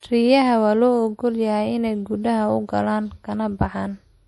Riyaha waa loo ogol yahay inay gudaha u galaan kana baxaan.